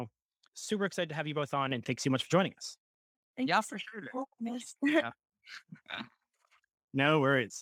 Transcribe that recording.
Super excited to have you both on and thanks so much for joining us. Thank yeah, for sure. yeah. no worries.